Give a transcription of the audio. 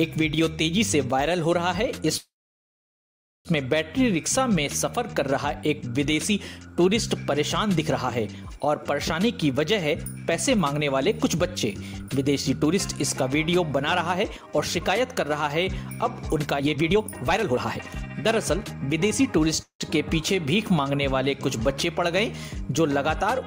एक वीडियो तेजी से वायरल हो रहा है इसमें बैटरी रिक्शा में सफ़र कर रहा एक विदेशी टूरिस्ट परेशान दिख रहा है और परेशानी की वजह है पैसे मांगने वाले कुछ बच्चे विदेशी टूरिस्ट इसका वीडियो बना रहा है और शिकायत कर रहा है अब उनका ये वीडियो वायरल हो रहा है दरअसल विदेशी टूरिस्ट के पीछे भीख मांगने वाले कुछ बच्चे पड़ गए जो लगातार